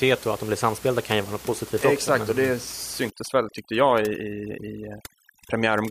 och att de blir samspelda kan ju vara något positivt också. Exakt, men... och det syntes väl tyckte jag i, i, i premiäromgången